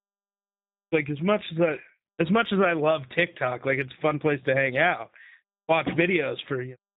like as much as i as much as i love tiktok like it's a fun place to hang out watch videos for you know,